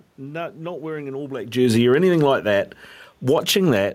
not, not wearing an all black jersey or anything like that – watching that,